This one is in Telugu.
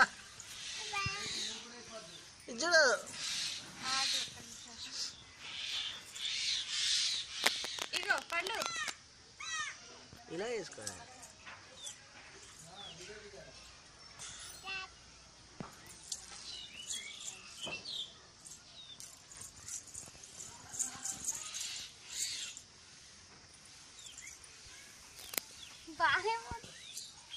ఇచ్చాడు ఇగో పండు ఇలా వేసుకోవాలి బానే